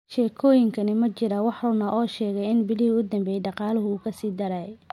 Sheegashooyinkani ma jiraan wax run ah oo sheegaya in bilihii ugu dambeeyay dhaqaaluhu uu ka sii daray?